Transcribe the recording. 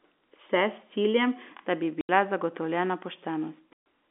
Vse s ciljem, da bi bila zagotovljena poštenost.